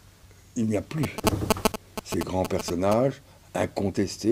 il n'y a plus ces grands personnages incontestés,